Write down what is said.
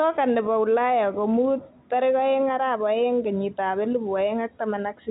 Soka ne bo Ulaya komuut 02.02.2018